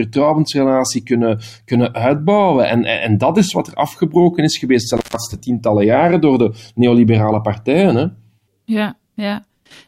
vertrouwensrelatie kunnen, kunnen uitbouwen. En, en, dat is wat er afgebroken is geweest de laatste tientallen jaren door de neoliberale partijen. Hè. Ja, ja.